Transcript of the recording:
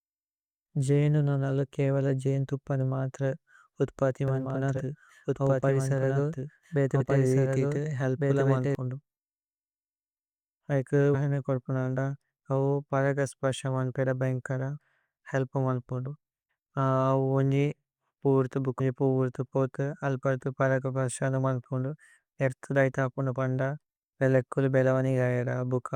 ജീനു നനലോ കേവല ജീന് ഥുപ്പനു മത്ര ഉത്പതി മന്പുനത്ഥു അവു പദിസരഗവു ബേതേ ബേതേ രിഥിത് ഇ തു ഹേല്പു ല മന്പുന്ദു ഏക് ഉദഹന കോരുപനന്ദ, അവു പരഗ സ്പശ മന്പിര ബൈന്ഗ്കര ഹേല്പു മന്പുന്। ദു അവു ഓന്ജി ബൂര്ഥു ബുകോന്ജി ബൂര്ഥു പോഥു അല്പഥു പരഗ സ്പശ ന മന്പുന്ദു। ഏര്ഥ ദൈഥ അപുന്ദു। പന്ദ ബേലേക്കുലു ബേലവനി ഗൈര, ബുക,